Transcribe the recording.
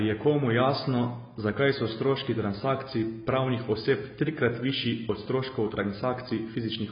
je komu jasno, zakaj so stroški transakcij pravnih oseb trikrat višji od stroškov transakcij fizičnih